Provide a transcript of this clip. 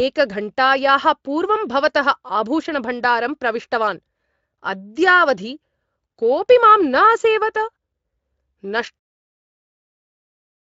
एकघण्टायाः पूर्वं भवतः आभूषणभण्डारं प्रविष्टवान्, अद्यावधि कोऽपि माम् न असेवत। नष्टचित्तोऽहं भवतां